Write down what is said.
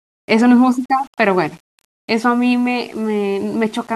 eso no es música, pero bueno, eso a mí me, me, me choca